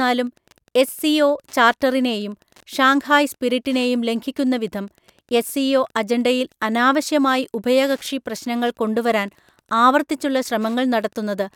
SCO. ചാര്‍ട്ടറിനെയും Shanghai സ്പിരിറ്റിനെയും ലംഘിക്കുന്ന വിധം എസ്.സി.ഒ. അജണ്ടയില്‍ അനാവശ്യമായി ഉഭയകക്ഷി പ്രശ്നങ്ങള്‍ കൊണ്ടുവരാന്‍ ആവർത്തിച്ചുള്ള ശ്രമങ്ങള്‍ നടത്തുന്നത്